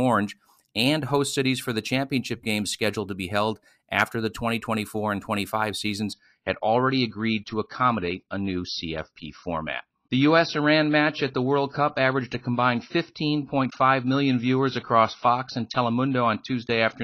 Orange, and host cities for the championship games scheduled to be held after the 2024 and 25 seasons had already agreed to accommodate a new CFP format. The U.S. Iran match at the World Cup averaged a combined 15.5 million viewers across Fox and Telemundo on Tuesday